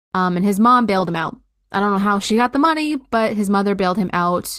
Um, and his mom bailed him out. I don't know how she got the money, but his mother bailed him out